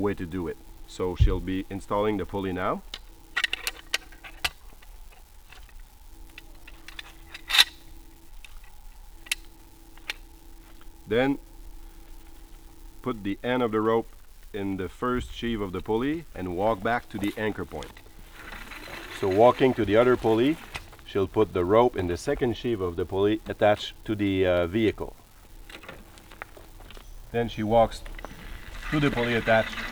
way to do it. So she'll be installing the pulley now. Then put the end of the rope in the first sheave of the pulley and walk back to the anchor point. So walking to the other pulley, she'll put the rope in the second sheave of the pulley attached to the uh, vehicle. Then she walks to the pulley attached